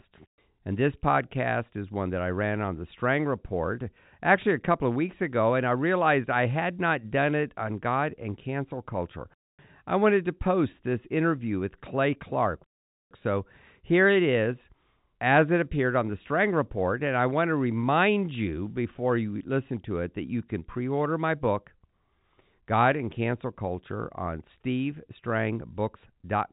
And this podcast is one that I ran on the Strang Report actually a couple of weeks ago, and I realized I had not done it on God and Cancel Culture. I wanted to post this interview with Clay Clark. So here it is as it appeared on the Strang Report. And I want to remind you before you listen to it that you can pre order my book, God and Cancel Culture, on stevestrangbooks.com.